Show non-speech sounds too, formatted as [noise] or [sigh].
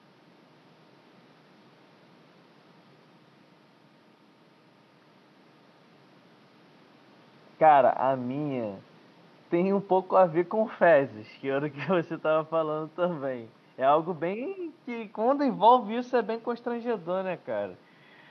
Cara, a minha tem um pouco a ver com fezes, que era o que [laughs] você tava falando também. É algo bem que, quando envolve isso, é bem constrangedor, né, cara?